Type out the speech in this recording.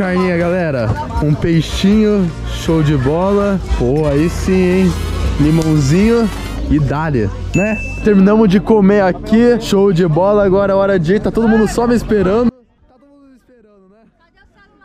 carninha, galera. Um peixinho, show de bola. Pô, aí sim, hein? Limãozinho e dália, né? Terminamos de comer aqui, show de bola, agora é hora de ir, tá todo mundo só me esperando.